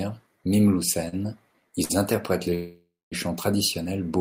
Mimlu Sen, ils interprètent les chants traditionnels bâuls.